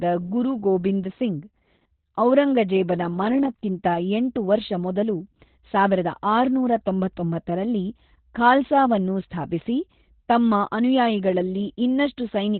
ಗುರು ಗೋಬಿಂದ್ ಸಿಂಗ್‌, ಔರಂಗಜೇಬನ ಮರಣಕ್ಕಿಂತ ಎಂಟು ವರ್ಷ ಮೊದಲು, ಸಾವಿರದ ಆರುನೂರ ತೊಂಬತ್ತೊಂಬತ್ತರಲ್ಲಿ ಖಾಲ್ಸಾವನ್ನು ಸ್ಥಾಪಿಸಿ, ತಮ್ಮ ಅನುಯಾಯಿಗಳಲ್ಲಿ ಇನ್ನಷ್ಟು ಸೈನಿಕ